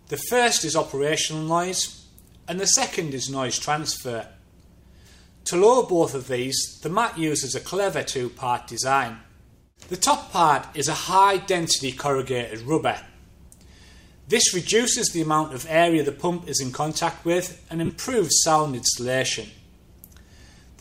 The first is operational noise and the second is noise transfer. To lower both of these, the mat uses a clever two-part design. The top part is a high density corrugated rubber. This reduces the amount of area the pump is in contact with and improves sound insulation.